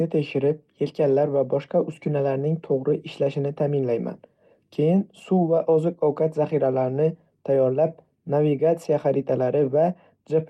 tekshirib, yelkanlar va boshqa uskunalarning to‘g‘ri ishlashini ta'minlayman. Keyin, suv va oziq-ovqat zaxiralarini tayyorlab, navigatsiya xaritalari va